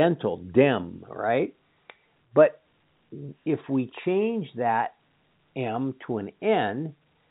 dental, dem, right? But if we change that M to an N,